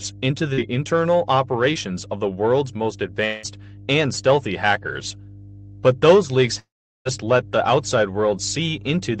into the internal operations of the world's most advanced and stealthy hackers. But those leaks just let the outside world see into